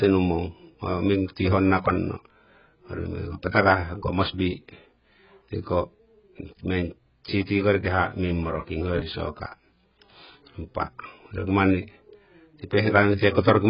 numong, ti honna kongno patakah tiko moresby, tiko main city koriki ming moroking hoyori soccer. Impa roki manni pehkita nokike roki